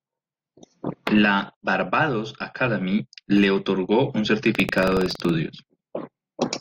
La "Barbados Academy", le otorgó un certificado de estudios.